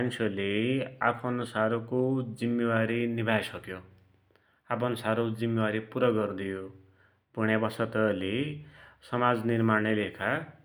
मान्सले आफ अन्सारको जिम्मेवारी निभाई सक्यो, आफ अन्सारको जिम्मेवारी पुरा गरिदियो भुण्यापाछा तै ले समाज निर्माण मा महत्वपुर्ण